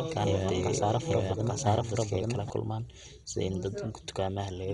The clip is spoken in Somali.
halkan dee qasaro fara badan ayey dadka kalakulman sida in dadka tukamaha